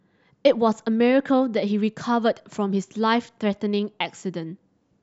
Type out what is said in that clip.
it was a miracle that he recovered from his life threatening accident